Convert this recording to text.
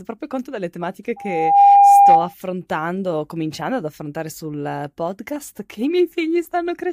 proprio conto delle tematiche che sto affrontando, cominciando ad affrontare sul podcast, che i miei figli stanno